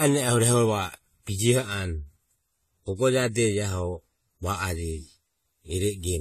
ene ohuro va o bijioho anue. Bogo jade iae hu va a e ere e gemu